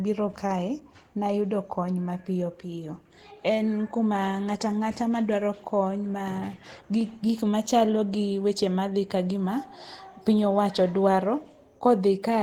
kae, nayudo kony mapiyopiyo. En kuma ng'atang'ata madwaro kony ma gikmachalo gi weche madhi kagima piny owacho dwaro, kodhi kae